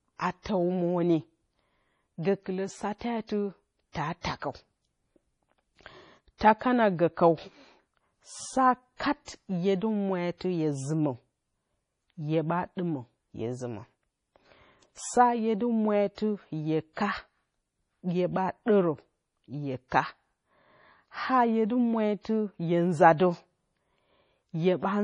a tǝmǝnyi gǝkɨlǝ sate dɨ taa taa kǝu taa kana gǝ kǝu saa kat hye dɨ mwatɨ hye zɨmǝhyeɓa ɗɨma a zɨmǝ saa hyedɨ mwadɨ hye kaa hyeɓa ɗǝrǝ hye kaa haa hyedɨ mwatɨ hye nzadǝ hyeɓa